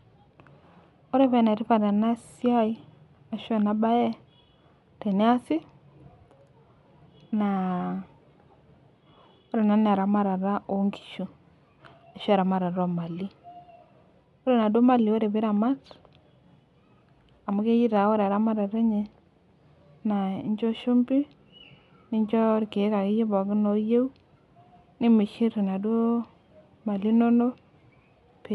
Ore paa ene tipat ena siai ashu ena bae, teneyasi naa ore ena naa eramatata oo nkishu ashu oo mali. ore inaduoo mali ore pee iramat. amu keyieu taa ore eramatata enye incho shumpi, nincho irkeek akeyie pookin ooyieu. nimishir inaduoo mali inonok,